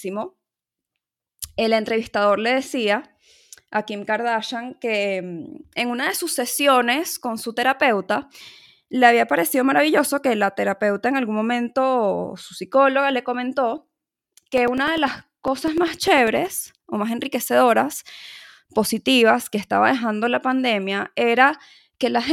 El entrevistador le decía a Kim Kardashian que mm, en una de sus sesiones con su terapeuta le había parecido maravilloso que la terapeuta en algún momento, su psicóloga le comentó que una de las cosas más chéveres o más enriquecedoras, positivas que estaba dejando la pandemia era que la